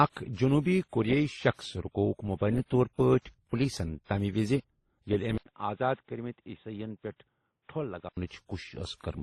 اَکھ جنوٗبی کوریٲئی شخٕص رُکووُکھ مبینہ طور پٲٹھۍ پولیسَن تَمہِ وِزِ ییٚلہِ أمۍ آزاد کٔرمٕتۍ عیسٲئیَن پٮ۪ٹھ ٹھۄل لگاونٕچ کوٗشش ٲس کٔرمٕژ۔